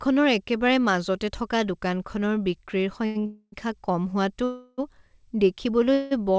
একেবাৰে মাজতে থকা দোকানখনৰ বিক্ৰীৰ সংখ্যা কম হোৱাটো দেখিবলৈ